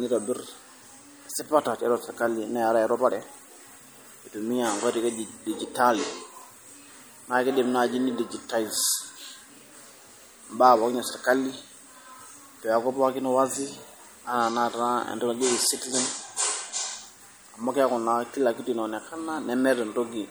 nieitobir esipata tiatua serkali neetai erupare eitumiya inkoitoi edigitali naakeidim naaji ni digitize imbaa pookin esirkali neeku pookin wazi enaaatenaata entoki naki ezitizen amu keeku kila kitu imeonekana nemeeta entoki